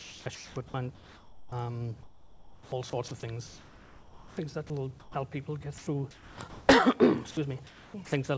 special equipment, um, all sorts of things. Uh, things that will help people get through, excuse me, yeah. things that